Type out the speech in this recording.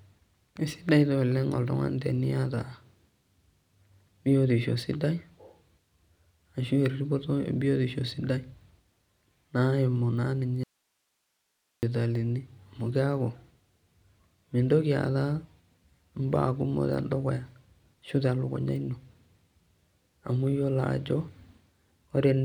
Kesidai taa oleng otlung'ani teniata biotisho sidai ashu eripoto ebiotisho sidai naimu ninye sipitalini amu keaku mintoki aata mbaa kumok telukunya ino ore ene